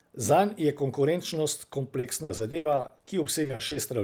Zanj je konkurenčnost kompleksna zadeva, ki obsega šest